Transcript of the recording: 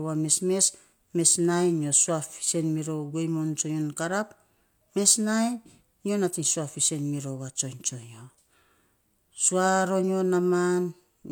a mesmes, mes nainy nyo sua fiisen mirou guei moun tsonyo karap. mes nainy nyo nating sua fiisen mirou a tsoiny tsonyo. Sua ronyo naaman